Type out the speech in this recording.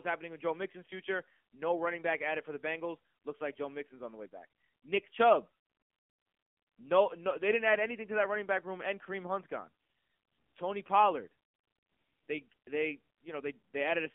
was happening with Joe Mixon's future. No running back added for the Bengals. Looks like Joe Mixon's on the way back. Nick Chubb. No, no, they didn't add anything to that running back room, and Kareem Hunt's gone. Tony Pollard. They they you know they they added a